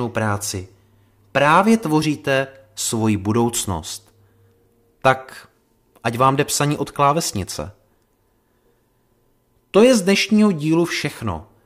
práci. Právě tvoříte svoji budoucnost. Tak ať vám jde psaní od klávesnice. To je z dnešního dílu všechno.